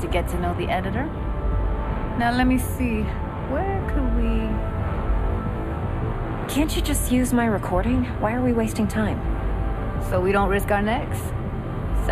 to get to know the editor. Now let me see. Where could we... Can't you just use my recording? Why are we wasting time? So we don't risk our necks? Besides,